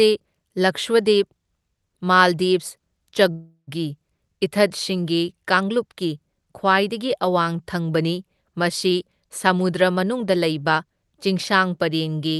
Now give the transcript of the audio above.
Lakshadweep Maldives ꯆꯥꯒꯣꯁꯒꯤ ꯏꯊꯠꯁꯤꯡꯒꯤ ꯀꯥꯡꯂꯨꯞꯀꯤ ꯈ꯭ꯋꯥꯏꯗꯒꯤ ꯑꯋꯥꯡ ꯊꯪꯕꯅꯤ, ꯃꯁꯤ ꯁꯃꯨꯗ꯭ꯔ ꯃꯅꯨꯡꯗ ꯂꯩꯕ ꯆꯤꯡꯁꯥꯡ ꯄꯔꯦꯡꯒꯤ